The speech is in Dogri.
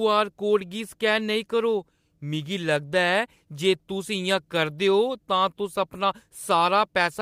क्यू.आर.कोड गी स्कैन नेईं करो। मिगी लगदा ऐ जे जे तुस इ'यां करदे ओ, तां तुस अपना सारा पैसा